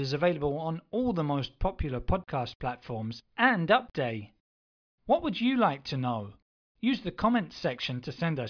is available on all the most popular podcast platforms and Upday. What would you like to know? Use the comments section to send us